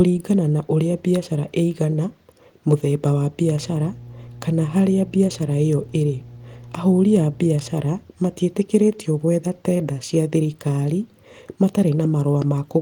kũringana na ũrĩa biacara ĩigana, mũthemba wa biacara, kana harĩa biacara ĩyo ĩrĩ. Ahũri a biacara matiĩtĩkĩrĩtio gwetha tenda cia thirikari, matarĩ na marũa ma